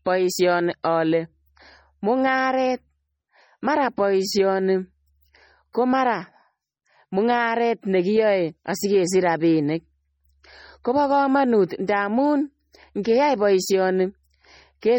boisioni ale mungaret mara boisioni ko mara mungaret nekiyae asi kesiich rapinik kobaa kamanut ndamuun ingeyai boisioni